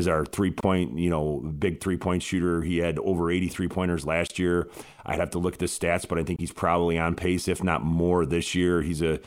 our three point you know big three point shooter. He had over 83 pointers last year. I'd have to look at the stats, but I think he's probably on pace, if not more, this year. He's a